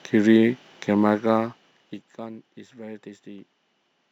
Kari Kepala Ikan is very tasty